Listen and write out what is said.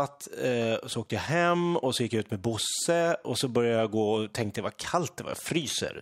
eh, så åkte jag hem och så gick jag ut med Bosse och så började jag gå och tänkte vad kallt det var, jag fryser.